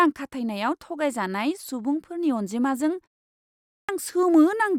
रां खाथायनायाव थगायजानाय सुबुंफोरनि अन्जिमाजों आं सोमोनांदों!